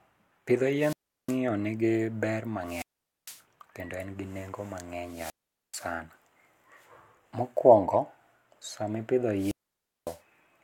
pidho yien kwang'io nigi ber mang'eny, kendo en gi nengo mang'eny sana. Mokwongo, sami pidho